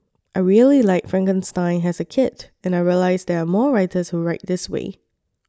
I really liked Frankenstein as a kid and I realised there are more writers who write this way